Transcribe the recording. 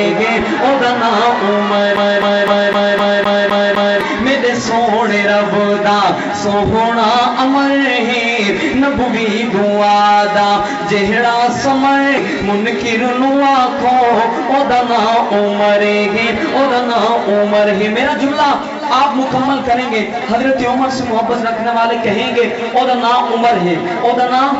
है ओदा उमर मेरे सोने रब दा सोना अमर है नबवी दुआदा जहड़ा समय मुनकिर आखो ओदा ना उमर है ओदा ना उमर है मेरा जुमला आप मुकम्मल करेंगे हजरत उमर से मोहब्बत रखने वाले कहेंगे ओदा ना उमर है ओदा ना